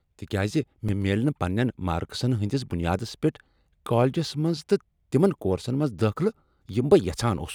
تکیاز مےٚ میلہ نہٕ پننین مارکسن ہٕندس بنیادس پیٹھ کالجس منز تہٕ تمن کورسن منٛز دٲخلہٕ یم بہٕ یژھان اوسس۔